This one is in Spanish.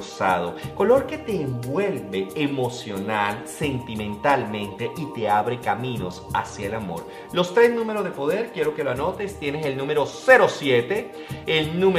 rosado. Color que te envuelve emocional, sentimentalmente y te abre caminos hacia el amor. Los tres números de poder, quiero que lo anotes, tienes el número 07, el